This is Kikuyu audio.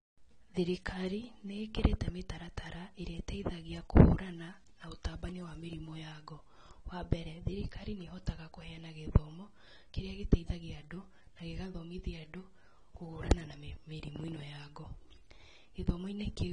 Thirikari nĩ ĩkĩrĩte mĩtaratara ĩrĩa ĩteithagia kũhũrana na ũtambanio wa mĩrimũ ya ngo. Wambere thirikari nĩ hotaga kũheana gĩthomo kĩrĩa gĩteithagia andũ na gĩgathomithia andũ kũhũrana na mĩrimũ ĩno ya ngo. Gĩthomo- inĩ kĩu